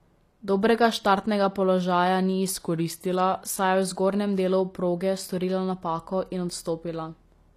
Dobrega štartnega položaja ni izkoristila, saj je v zgornjem delu proge storila napako in odstopila.